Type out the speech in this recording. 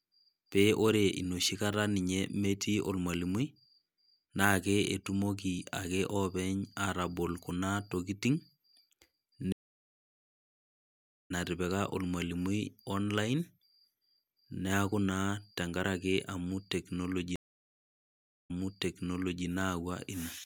pee ore nooshikata metii olmwalimui naake etumoki ake oopeny atabol kuna tokitin, natipika olmwalimui online neaku naa enkaraki technology naayawua ina.